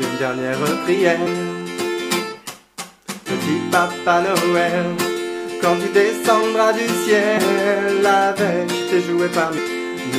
une dernière prière. Petit Papa Noël, quand tu descendras du ciel avec tes jouets parmi